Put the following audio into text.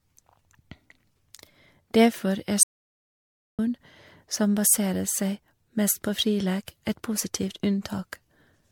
Derfor er - som baserer seg mest på fri lek - et positivt unntak.